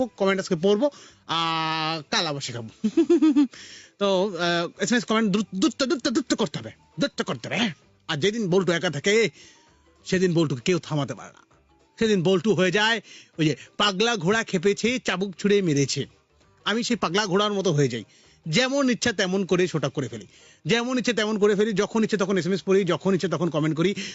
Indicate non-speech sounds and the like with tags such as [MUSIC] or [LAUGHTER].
Comment আজকে পড়বো কাল আবার শেখাবো [LAUGHS] তো এস এম এস কমেন্ট দ্রুত দ্রুত দ্রুত করতে হবে দ্রুত করতে হবে হ্যাঁ? আর যেদিন বল্টু একা থাকে সেদিন বল্টুকে কেউ থামাতে পারে না সেদিন বল্টু হয়ে যায় ওই যে পাগলা ঘোড়া খেপেছে চাবুক ছুঁড়ে মেরেছে আমি সেই পাগলা ঘোড়ার মতো হয়ে যাই যেমন ইচ্ছা তেমন করে সোটা করে ফেলি যেমন ইচ্ছে তেমন করে ফেলি যখন ইচ্ছে তখন এস এম এস পড়ি যখন ইচ্ছে তখন কমেন্ট করি